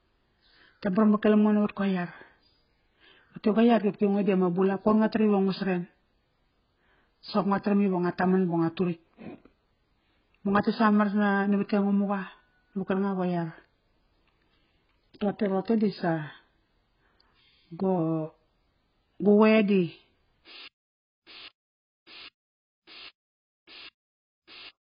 Dap marmar kalam ngo navat kua iar. Roqote gua iar qopki ngo diama bulap koir ngataram ngu sren. Soqop nga taram iva nga taman ba nga turitk. Ba nga tes ama mar navate Ngamuqa navat qarkanga go iar. Toqote roqote disa go, gu qow di